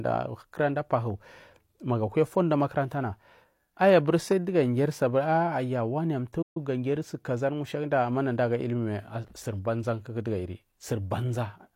kura apahu magu akuda afida umakonanfan wani a mtun ayawani afiri suabaku mai akuraga kim surl banza dugu ain suribanza